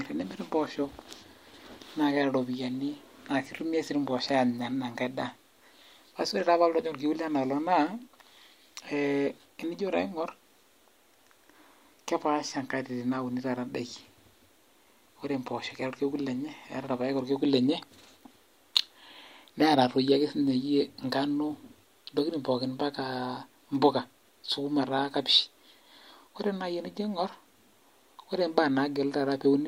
enimir impoosho na keeta ropiyiani na kitumiai si ti mpoosho anya enaa enkae daa. Basi ore taa palotu ajing' orkiu lenoolong' naa, eh enijo taa aing'or, kepaasha nkatitin naunitoi taata daiki. Ore mpoosho keeta orkekun lenye, eeta paek orkekun lenye, neeta toi ake sinye yie nkanu, intokiting pookin mpaka mpuka. Sukuma taa kapishi. Ore nai enijo aing'or, ore baa nageli taata peuni